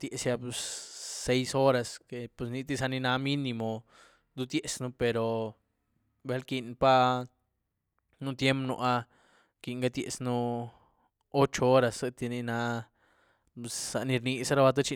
ratyiezia pus seis horas, pus nití za nina minimo rdutyiezyën pero bal rquieny pá nú tyiem áh, rquiny gatyiezën ocho horas, zïéti ni na zaní rníraba techi